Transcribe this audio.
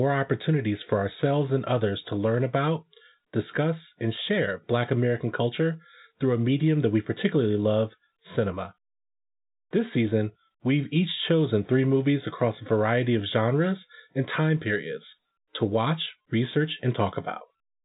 opportunities for ourselves and others to learn about, discuss, and share black American culture through a medium that we particularly love cinema. This season, we've each chosen three movies across a variety of genres and time periods to watch, research, and talk about.